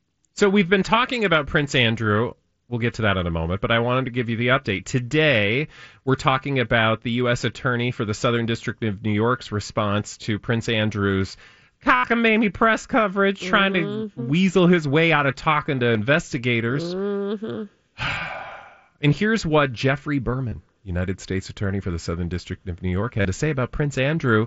So we've been talking about Prince Andrew. We'll get to that in a moment, but I wanted to give you the update. Today, we're talking about the U.S. Attorney for the Southern District of New York's response to Prince Andrew's cockamamie press coverage, trying mm-hmm. to weasel his way out of talking to investigators. Mm-hmm. And here's what Geoffrey Berman, United States Attorney for the Southern District of New York, had to say about Prince Andrew